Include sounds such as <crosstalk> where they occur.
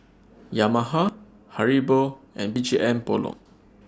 <noise> Yamaha Haribo and B G M Polo <noise>